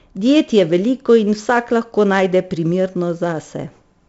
Diet je veliko in vsak lahko najde primerno zase.